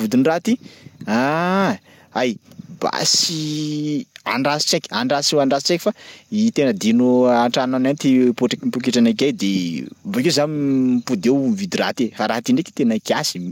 vidin'ny raha ty? Aah, ay basy andraso tsaiky andraso andraso tsaiky fa i tena adino an-tranoanay ty potr- poketranakay de bakeo za mipody eo mividy raha ty fa raha ty ndraiky tena kiasy